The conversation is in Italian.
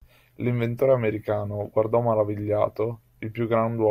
L'inventore americano guardò maravigliato il più grand'uomo